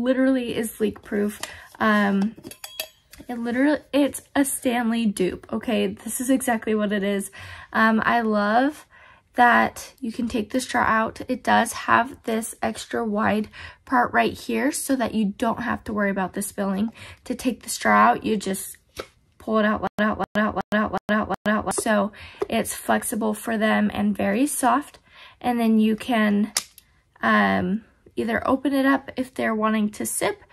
literally is leak proof. Um, it literally, it's a Stanley dupe, okay? This is exactly what it is. Um, I love that you can take the straw out. It does have this extra wide part right here so that you don't have to worry about the spilling. To take the straw out, you just pull it out so it's flexible for them and very soft. And then you can um, either open it up if they're wanting to sip,